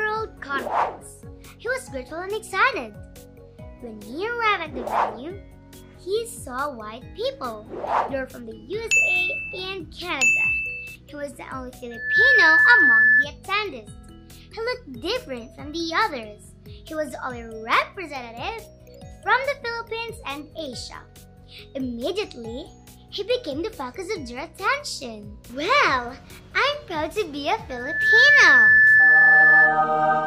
conference. He was grateful and excited. When he arrived at the venue, he saw white people. They were from the USA and Canada. He was the only Filipino among the attendees. He looked different from the others. He was the only representative from the Philippines and Asia. Immediately, he became the focus of their attention. Well, I'm proud to be a Filipino!